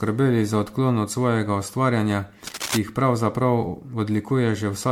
poskrbeli za odklon od svojega ustvarjanja, ki jih pravzaprav odlikuje že vsa